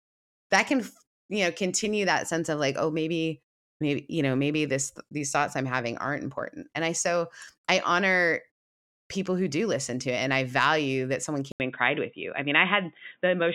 that can you know continue that sense of like oh maybe maybe you know maybe this these thoughts i'm having aren't important and i so i honor people who do listen to it and i value that someone came and cried with you i mean i had the most